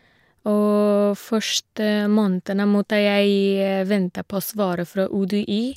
Og første månedene måtte jeg vente på svaret fra UDI